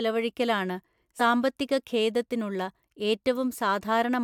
ചെലവഴിക്കലാണ് സാമ്പത്തികഖേദത്തിനുള്ള ഏറ്റവും സാധാരണമായ